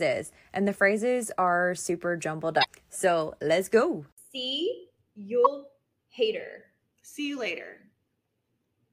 is. And the phrases are super jumbled So let's go. See you hater. See you later.